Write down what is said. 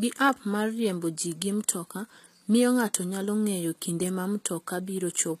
gi app mag riembo ji gi mtoka miyo ng'ato nyalo ng'eyo kinde ma mtoka biro